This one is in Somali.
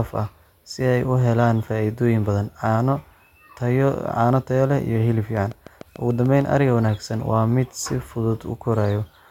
ah si ay u helaan faa’iidooyin badan: caano tayo leh iyo hilib fiican. Ugu dambayn, ariga wanaagsan waa mid si fudud u koraya,